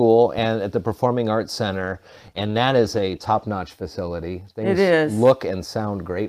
School and at the Performing Arts Center, and that is a top-notch facility. Things it is. look and sound great